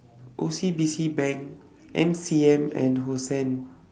O C B C Bank M C M and Hosen